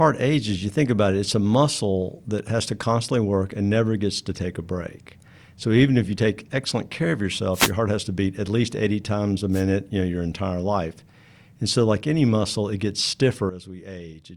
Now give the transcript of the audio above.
heart ages, you think about it, it's a muscle that has to constantly work and never gets to take a break. So even if you take excellent care of yourself, your heart has to beat at least 80 times a minute, you know, your entire life. And so like any muscle, it gets stiffer as we age. It